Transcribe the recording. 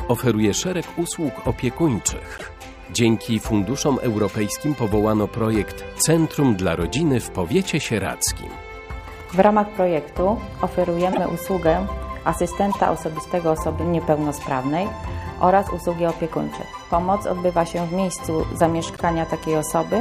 oferuje szereg usług opiekuńczych. Dzięki funduszom europejskim powołano projekt Centrum dla Rodziny w Powiecie Sieradzkim. W ramach projektu oferujemy usługę asystenta osobistego osoby niepełnosprawnej oraz usługi opiekuńcze. Pomoc odbywa się w miejscu zamieszkania takiej osoby